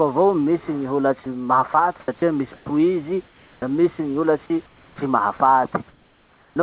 avao misy gny holatsy mahafaty satria misy poizy, da misy gny holatsy tsy mahafaty. No